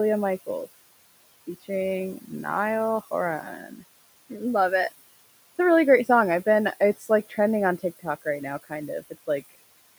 Michaels featuring Niall Horan. Mm, love it. It's a really great song. I've been it's like trending on TikTok right now kind of. It's like